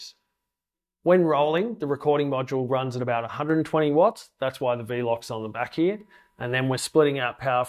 When rolling, the recording module runs at about 120 watts. That's why the V-locks on the back here. And then we're splitting out power